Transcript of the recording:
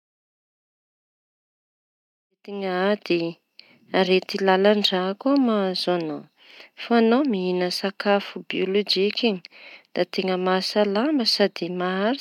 tahaky aretin'aty, arety lalan-dra koa mahazo añao mihina sakafo biolojiky iñy da teña mahasalama sady maharitsy